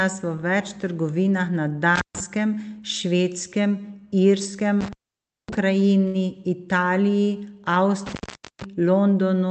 nas v več trgovinah na Danskem, Švedskem, Irskem, Ukrajini, Italiji, Avstriji, Londonu,